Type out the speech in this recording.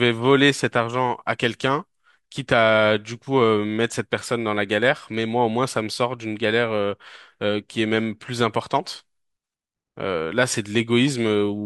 vais voler cet argent à quelqu'un, quitte à du coup euh, mettre cette personne dans la galère, mais moi au moins ça me sort d'une galère euh, euh, qui est même plus importante. Euh, là, c'est de l'égoïsme euh,